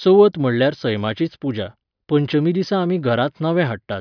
चवथ म्हणल्यार सैमाचीच पुजा, पंचमी दिसा आमी घरांत नवें हाडटात